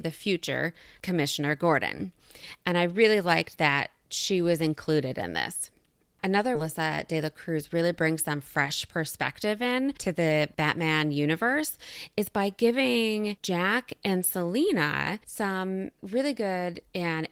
the future Commissioner Gordon. And I really liked that she was included in this. Another Melissa De La Cruz really brings some fresh perspective in to the Batman universe is by giving Jack and Selina some really good and